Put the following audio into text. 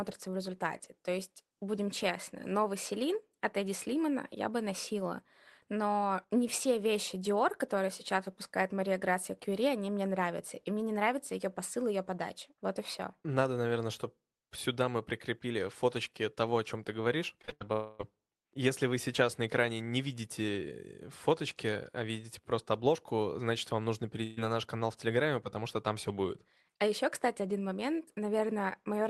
смотрится в результате. То есть, будем честны, новый Селин от Эдди Слимана я бы носила. Но не все вещи Dior, которые сейчас выпускает Мария Грация Кюри, они мне нравятся. И мне не нравится ее посыл, ее подача. Вот и все. Надо, наверное, чтобы Сюда мы прикрепили фоточки того, о чем ты говоришь, хотя бы Если вы сейчас на экране не видите э, фоточки, а видите просто обложку, значит, вам нужно перейти на наш канал в Телеграме, потому что там все будет. А еще, кстати, один момент, наверное, мое